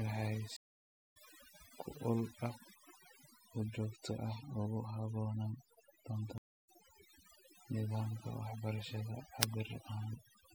waxay ku ool ah oo joogto ah ugu habboonaan doontaa nidaamka waxbarashada cabbir ahaan.